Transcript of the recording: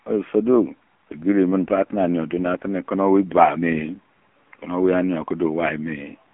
ede do eqire mene pakena nakene kuho owei ba me kuno owui ani yo ke duo maime